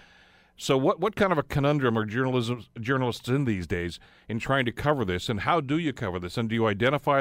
So, what, what kind of a conundrum are journalism, journalists in these days in trying to cover this? And how do you cover this? And do you identify